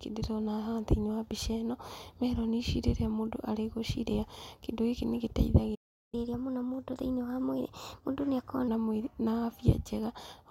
ndĩrona haha thĩinĩ wa mbica ĩno, meroni ici rĩrĩa mũndũ arĩgũcirĩa, kĩndũ gĩkĩ nĩ gĩteithagĩrĩria mũno mũndũ thĩinĩ wa mwĩrĩ, mũndũ nĩ akoragwo na mwĩrĩ na afya njega,